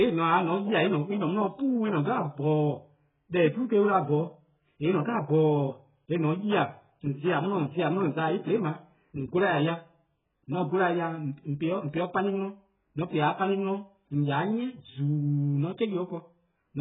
en :ne-a 'de en ne :mor :on 'ye-ih en :ne 'di-dih 'puu, en :ne :poror:, deh :eh 'plu-a eh-: an 'da-dih :boror:, :yee' en :ne :boror: deh 'jeh, :mor :on 'ye-ih :on :za-ih 'di-dih :on :za-ih 'di-dih, :on :za 'de en :vuli :dao' on gola-ih dih :mor :on gola-ih dih :on po-ih 'de 'pani 'di, :mor :on po-ih 'de 'pani 'di, :on :ya 'de 'ni :zuu: :on 'cheh-dih-eh 'de en ken, :mor